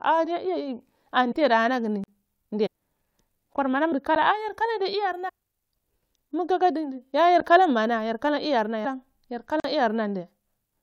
adiye iya ani tiya nhana ghuni ndr kwarmana mumi gur hkalan ah yar kakin diye iyama mkaka ɗunɗu a yar kalan mana yar kalan iyarna yar kalan yar kalan iyar na nɗiyhe